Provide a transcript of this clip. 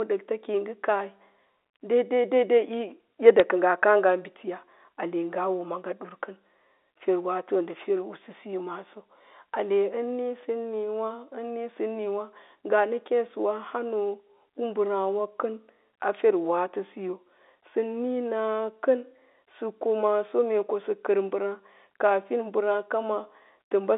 məɗəkts ki yi ngə kaa dai dai dai yadda kə ngaa káá ngaa bitiua mee na wo maaga dur kən, fer waato ndə fer'usu maaso siso, maaso, ale ən níísən nííwá, ən níísən-nííwá ngaa nə kéésəwa hánóó umbərááwá kən a ferwaatosiyo. Sən níí nakən sə ko mee ko ə kər mbəráá kaafin mbəráá kama təm